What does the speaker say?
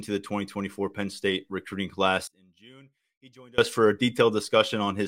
to the 2024 Penn State recruiting class in June, he joined us for a detailed discussion on his